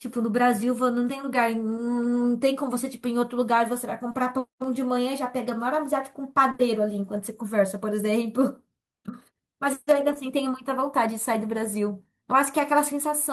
Tipo, no Brasil vo- não tem lugar, não tem como você, tipo, em outro lugar você vai comprar pão de manhã e já pega a maior amizade com o padeiro ali enquanto você conversa, por exemplo. Mas eu ainda assim tenho muita vontade de sair do Brasil. Eu acho que é aquela sensação,